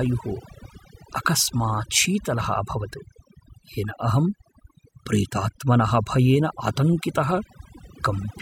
वायुः अकस्मात् शीतलः अभवत्, येन अहं प्रेतात्मनः भयेन आतङ्कितः कम्पितः